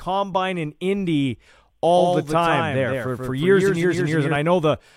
combine in Indy all the time there for, for years and years and years. And I know the,